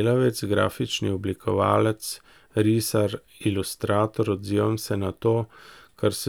delavec, grafični oblikovalec, risar, ilustrator, odzivam se na to, kar